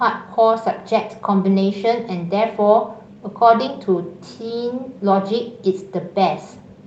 hardcore subject combination and therefore according to teen logic it's the best